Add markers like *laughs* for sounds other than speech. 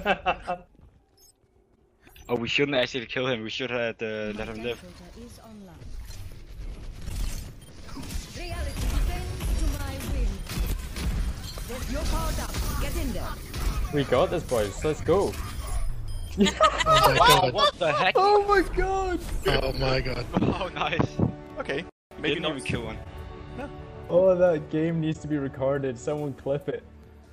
him. *laughs* oh, we shouldn't actually kill him. We should uh, let him live. We got this, boys. Let's go. *laughs* oh god. What the heck? Oh my god. Oh my god. *laughs* Oh, nice. Okay. Maybe not not even kill one. No. Oh, that game needs to be recorded. Someone clip it. *laughs*